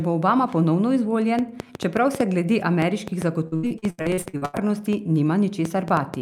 bo Obama ponovno izvoljen, čeprav se glede ameriških zagotovil izraelski varnosti nima ničesar bati.